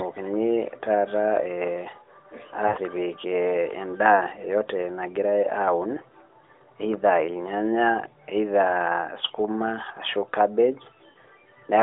etumokini, taata aatipik edaa yeyote nagirae aaun either ilnyanya Sukima, ashu kabej